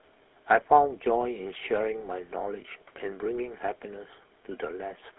I found joy in sharing my knowledge and bringing happiness to the less